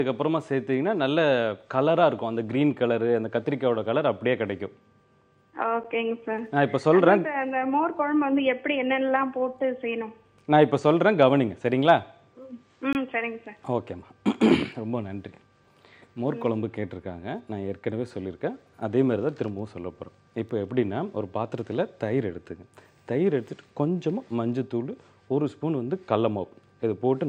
அதுக்கப்புறமா சேர்த்திங்கன்னா நல்ல கலராக இருக்கும் அந்த க்ரீன் கலரு அந்த கத்திரிக்காயோட கலர் அப்படியே கிடைக்கும் ஓகேங்க சார் நான் இப்போ சொல்கிறேன் அந்த மோர் குழம்பு வந்து எப்படி என்னெல்லாம் போட்டு செய்யணும் நான் இப்போ சொல்கிறேன் கவனிங்க சரிங்களா ம் சரிங்க சார் ஓகேம்மா ரொம்ப நன்றி மோர் குழம்பு கேட்டிருக்காங்க நான் ஏற்கனவே சொல்லியிருக்கேன் அதே மாதிரி தான் திரும்பவும் சொல்ல போகிறோம் இப்போ எப்படின்னா ஒரு பாத்திரத்தில் தயிர் எடுத்துங்க தயிர் எடுத்துகிட்டு கொஞ்சமாக மஞ்சத்தூள் ஒரு ஸ்பூன் வந்து கடலமாவு இது போட்டு